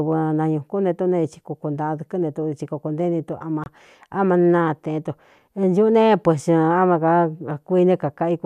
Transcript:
dɨvɨ nañūkún nte túnai xi kukuntaa dɨkɨ́ne tu di tsi koo kōnténi tu áma ne natēén tu ntuꞌú ne é pues á ma ka kakuiné kākaꞌ